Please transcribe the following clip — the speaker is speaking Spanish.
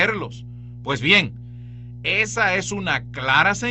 Pues bien, esa es una clara